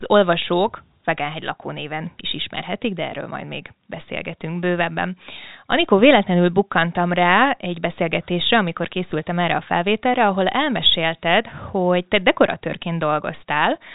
olvasók Vegánhegy lakónéven is ismerhetik, de erről majd még beszélgetünk bővebben. Anikó, véletlenül bukkantam rá egy beszélgetésre, amikor készültem erre a felvételre, ahol elmesélted, hogy te dekoratőrként dolgoztál,